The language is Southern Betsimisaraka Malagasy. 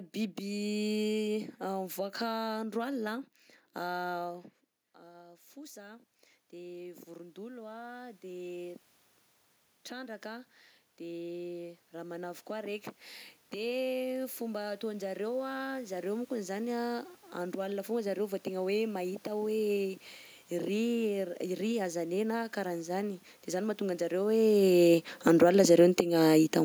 biby mivoaka andro alina anh fosa a, de vorondolo a, de trandraka, de ramanavy koa araiky. _x000D_ De fomba ataon-jareo a, zareo monkony izany anh andro alina foagna zareo vao tegna mahita hoe iry iry hazanena karahan'zany de zany mahatonga an-jareo hoe andro alina zareo no tegna hita